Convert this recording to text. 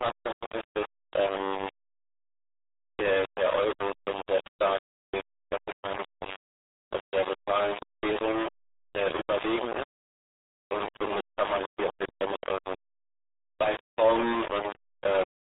Tatsache ist, dass ähm, der, der Euro schon sehr stark dem südafrikanischen, also der lokalen Währung äh, überlegen ist. Und somit kann man hier auf jeden Fall mit Euros weit kommen und äh,